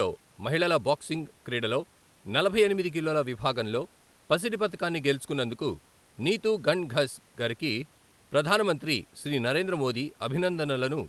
మహిళల బాక్సింగ్ క్రీడలో నలభై ఎనిమిది కిలోల విభాగంలో పసిడి పతకాన్ని గెలుచుకొన్నందుకు నీతు ఘణ్ ఘస్ గారికి ప్రధాన మంత్రి శ్రీ నరేంద్ర మోదీ అభినందనలను